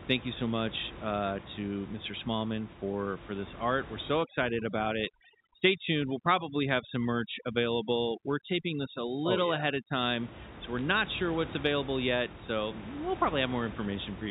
thank you so much uh, to Mr. Smallman for for this art. We're so excited about it. Stay tuned. We'll probably have some merch available. We're taping this a oh, little oh, yeah. ahead of time, so we're not sure what's available yet. So we'll probably have more information for you